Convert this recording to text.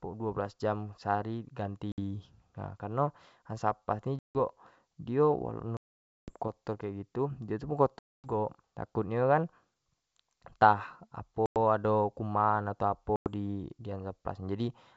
duo belas hari sekali di ganti, kareno hansaplast ini jugo dio luko kek gitu, dio tu kotor jugo, takut nyo kan entah apo ado kuman, atau apo di hansaplast tu, jadi